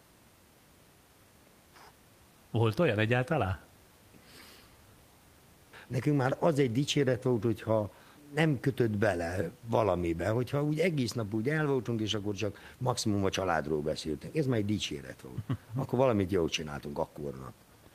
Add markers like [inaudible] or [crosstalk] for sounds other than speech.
Volt olyan egyáltalán? Nekünk már az egy dicséret volt, hogyha nem kötött bele valamibe, hogyha úgy egész nap úgy el voltunk, és akkor csak maximum a családról beszéltünk. Ez már egy dicséret volt. [laughs] Akkor valamit jól csináltunk akkornak.